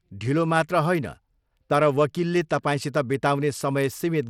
ढिलो मात्र होइन तर वकिलले तपाईँसित बिताउने समय सीमित